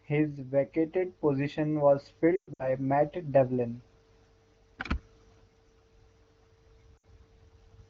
His vacated position was filled by Matt Devlin.